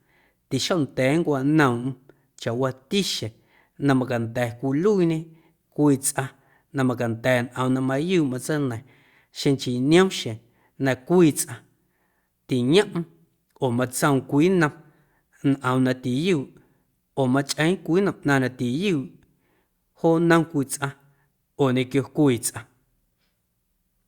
tixonda̱a̱ nncwanoomꞌm chawaati xjeⁿ na macanda̱ cwiluiiñe cwii tsꞌaⁿ na macanda̱ ñꞌoom na mayuuꞌ mateineiⁿ xeⁿ nchii niom xjeⁿ na cwii tsꞌaⁿ tiyomꞌm oo matsoom cwii nnom ñꞌoom na tiyuuꞌ oo machꞌeeⁿ cwii nnom ꞌnaⁿ na tiyuuꞌ joo nnom cwii tsꞌaⁿ oo ñequio cwii tsꞌaⁿ.